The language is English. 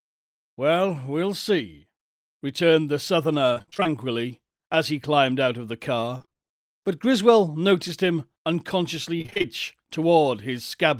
Well, we'll see, returned the southerner tranquilly as he climbed out of the car. But Griswell noticed him unconsciously hitch toward his scabbarded